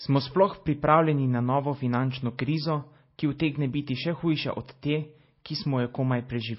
Smo sploh pripravljeni na novo finančno krizo, ki utegne biti še hujša od te, ki smo jo komaj